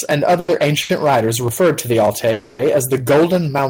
and other ancient writers referred to the Altay as "the golden